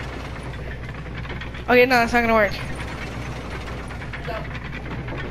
Okay, no, that's not gonna work. No.